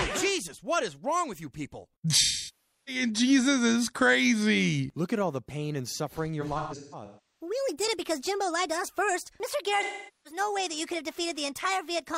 Jesus. what is wrong with you people? saying Jesus is crazy. Look at all the pain and suffering your lie has caused. We only did it because Jimbo lied to us first. Mr. Garrison no way that you could have defeated the entire Viet Cong